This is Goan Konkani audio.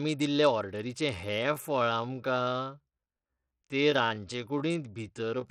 आमी दिल्ले ऑर्डरीचें हें फळ आमकां? ते रांदचेकुडींत भीतर